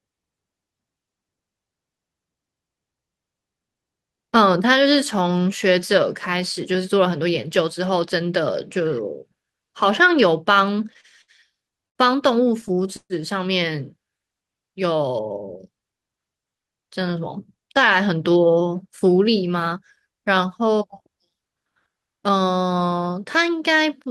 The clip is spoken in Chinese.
嗯，他就是从学者开始，就是做了很多研究之后，真的就好像有帮帮动物福祉上面有。真的什么带来很多福利吗？然后嗯，他应该不